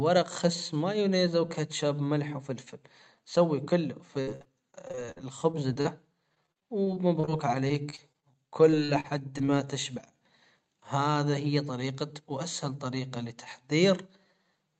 خس مايونيز وكاتشب ملح وفلفل سوي كله في الخبز ده ومبروك عليك كل لحد ما تشبع هذا هي طريق واسهل طريقة لتحضير